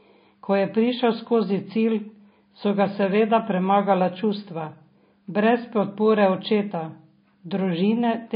Ko je prišel skozi cilj, so ga seveda premagala čustva: "Brez podpore očeta, družine